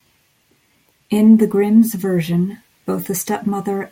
In the Grimms' version, both the stepmother